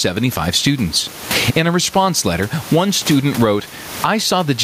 75 students. In a response letter, one student wrote, I saw the